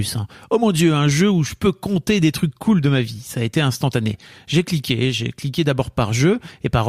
Hein. Oh mon dieu, un jeu où je peux compter des trucs cool de ma vie. Ça a été instantané. J'ai cliqué, j'ai cliqué d'abord par jeu et par